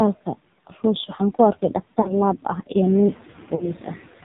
Isbitaalka, Rose waxaa ku arkay dhakhtar lab ah iyo nin booliis ah.